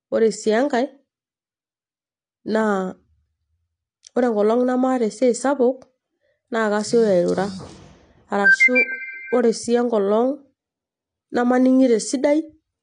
Ore sii enkai naa ore enkolong' namaaata esiai sapuk naa kesioki airura arashu ore sii enkolong' namaning'ito esidai